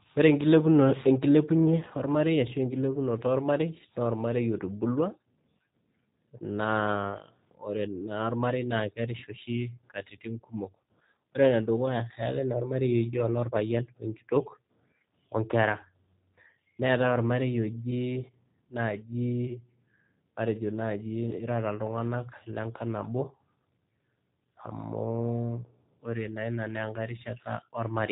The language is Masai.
Ore tenkilepunye ormarei ashu tenkilepunoto ormarei naa ormarei otubulau na ore naa ormarei naa kerisha oshi katitin kumok, ore ene dukuya eetae naa ormarei oji olrpayian ole nkitok onkera ,neetae ormarei oji matejo naaji irara iltunganak lenkang nabo amu ore naa ina naa enkae rishata ormarei